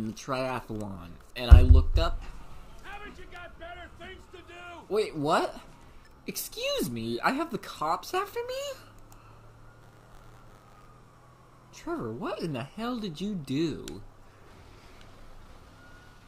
the triathlon. And I looked up. Haven't you got better things to do? Wait, what? Excuse me, I have the cops after me? Trevor, what in the hell did you do?